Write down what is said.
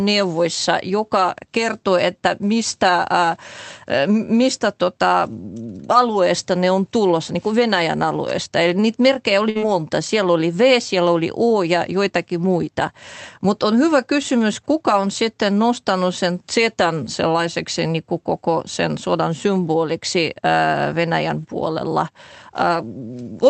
sota-ajoneuvoissa, joka kertoo, että mistä, ää, mistä tota, alueesta ne on tulossa, niin kuin Venäjän alueesta. Eli niitä merkejä oli monta. Siellä siellä oli V, siellä oli O ja joitakin muita. Mutta on hyvä kysymys, kuka on sitten nostanut sen Z sellaiseksi niin kuin koko sen sodan symboliksi äh, Venäjän puolella. Äh,